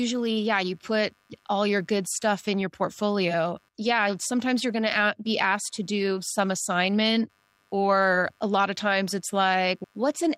usually yeah, you put all your good stuff in your portfolio yeah, sometimes you're going to be asked to do some assignment, or a lot of times it's like, what's an